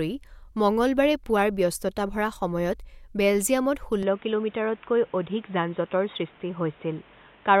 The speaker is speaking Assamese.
মঙলবাৰে পুৱাৰ ব্যস্ততা ভৰা সময়ত বেলজিয়ামত ষোল্ল কিলোমিটাৰতকৈ অধিক যান জঁটৰ সৃষ্টি হৈছিল